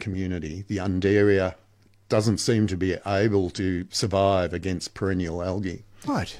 community, the undaria doesn't seem to be able to survive against perennial algae. Right.